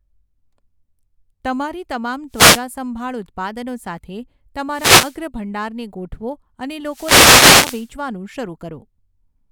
તમારી તમામ ત્વચા સંભાળ ઉત્પાદનો સાથે તમારા અગ્રભંડારને ગોઠવો અને લોકોને સીધા વેચવાનું શરૂ કરો.